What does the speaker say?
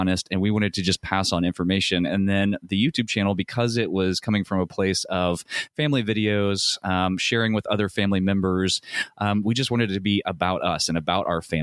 honest and we wanted to just pass on information. And then the YouTube channel, because it was coming from a place of family videos, um, sharing with other family members, um, we just wanted it to be about us and about our